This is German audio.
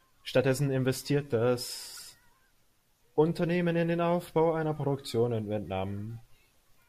Stattdessen investiert das Unternehmen in den Aufbau einer Produktion in Vietnam.